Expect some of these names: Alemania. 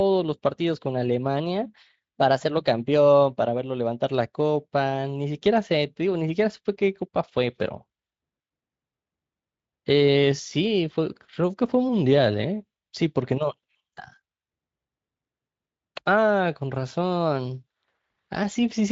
todos los partidos con Alemania para hacerlo campeón, para verlo levantar la copa. Ni siquiera sé, te digo, ni siquiera supe qué copa fue, pero... Eh, sí, fue, creo que fue mundial, ¿eh? Sí, porque no. Ah, con razón. Ah, sí, sí, sí,